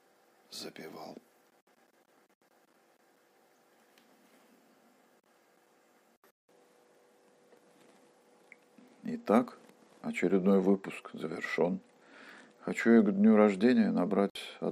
запевал. Итак, очередной выпуск завершен. Хочу я к дню рождения набрать